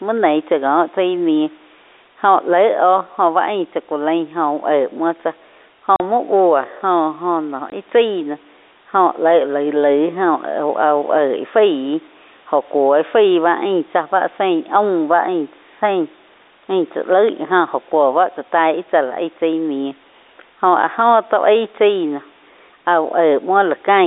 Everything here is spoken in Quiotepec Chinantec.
muo neih tsá ko chai nih joh léh oh jo báh ain cha ku lain úh éh muo tsáh jóh múo búo joh no íh chái noh joh léh laig-laíg áh úh oig faí joh kúo fái báh ain tsáh báh sein aúm ain zein ain chá loig oh joh cúo báh chá taí chá la aig íh nih joh áh joh tó aíh chái noh áh úh éh muo lá kain